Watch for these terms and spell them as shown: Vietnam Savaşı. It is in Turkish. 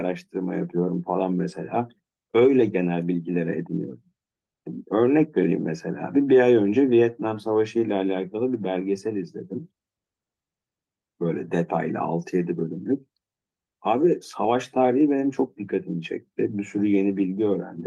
araştırma yapıyorum falan mesela. Öyle genel bilgilere ediniyorum. Örnek vereyim mesela. Bir, bir ay önce Vietnam Savaşı ile alakalı bir belgesel izledim. Böyle detaylı altı yedi bölümlük. Abi savaş tarihi benim çok dikkatimi çekti. Bir sürü yeni bilgi öğrendim.